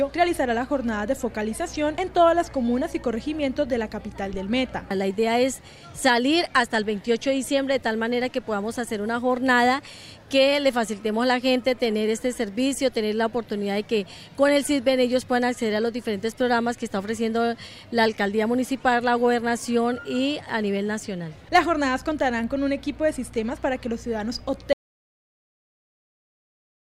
realizará la jornada de focalización en todas las comunas y corregimientos de la capital del Meta. La idea es salir hasta el 28 de diciembre de tal manera que podamos hacer una jornada que le facilitemos a la gente tener este servicio, tener la oportunidad de que con el CISBEN ellos puedan acceder a los diferentes programas que está ofreciendo la alcaldía municipal, la gobernación y a nivel nacional. Las jornadas contarán con un equipo de sistemas para que los ciudadanos obtengan